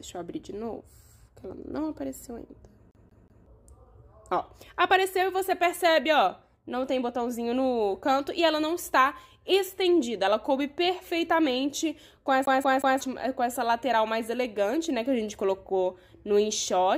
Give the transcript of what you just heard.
Deixa eu abrir de novo, que ela não apareceu ainda. Ó, apareceu e você percebe, ó, não tem botãozinho no canto e ela não está estendida. Ela coube perfeitamente com essa com essa lateral mais elegante, né, que a gente colocou no enxote.